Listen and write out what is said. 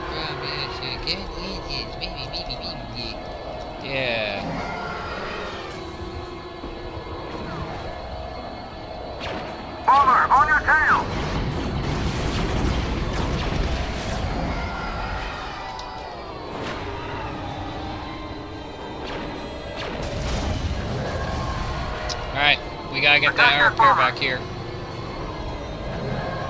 promise. engines. Yeah. on your tail! Alright, we gotta get that air pair back here.